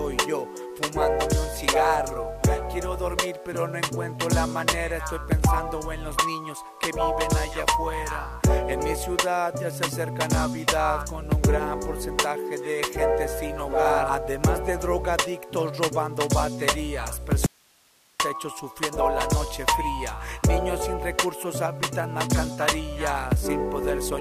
yo fumándome un cigarro. Quiero dormir pero no encuentro la manera Estoy pensando en los niños que viven allá afuera en mi ciudad ya se acerca Navidad con un gran porcentaje de gente sin hogar. Además de drogadictos robando baterías, personas techo sufriendo la noche fría. Niños sin recursos habitan alcantarillas, sin poder